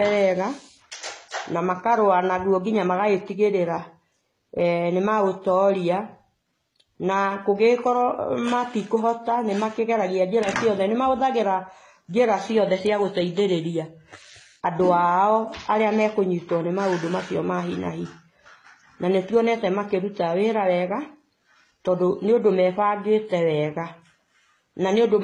wega na makarũa na rũo nginya magagĩtigĩrĩra eeh nĩmaũtoria na kũngĩgĩkorwo matĩkũhota nĩ makĩggeragia njĩĩra ciothe nĩ mahũthagĩra njĩra ciothe cia gũteithĩrĩria andũ ao arĩa mekũnyitwo nĩ maũndũ macio ma hina hi na nĩtũonete makĩrũta wĩra wega tondũ nĩ ũndũ mebangite wega na nĩ ũndũ